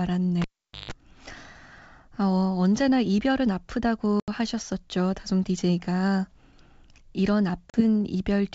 알았네요. 아, 어, 언제나 이별은 아프다고 하셨었죠. 다솜 DJ가. 이런 아픈 이별